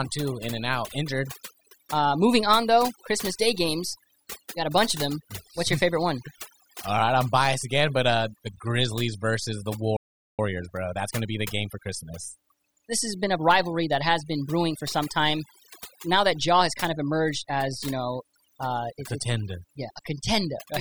too, in and out, injured. Uh, moving on though, Christmas Day games. We got a bunch of them. What's your favorite one? All right, I'm biased again, but uh, the Grizzlies versus the Warriors, bro. That's going to be the game for Christmas. This has been a rivalry that has been brewing for some time. Now that Ja has kind of emerged as, you know, uh, a contender. yeah, a contender.